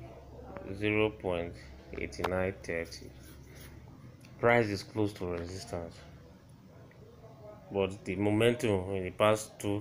0.8930. Price is close to resistance, but the momentum in the past two